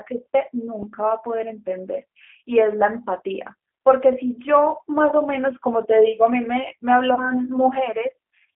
que esté, nunca va a poder entender. Y es la empatía. Porque si yo, más o menos, como te digo, a mí me, me hablaban mujeres